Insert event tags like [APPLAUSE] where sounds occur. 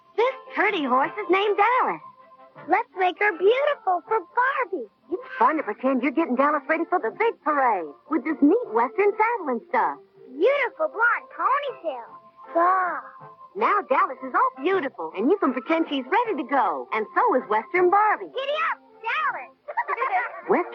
pretty is named Dallas. Let's make her beautiful for Barbie. It's fun to pretend you're getting Dallas ready for the big parade with this neat western saddle and stuff. Beautiful blonde ponytail. God. Now Dallas is all beautiful, and you can pretend she's ready to go. And so is Western Barbie. Giddy up, Dallas! [LAUGHS] [LAUGHS] western